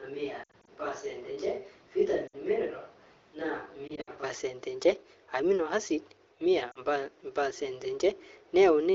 Mia paacent enche, vitamin mineral naa mia paacent enche ,amino acid Mia paacent enche neyauni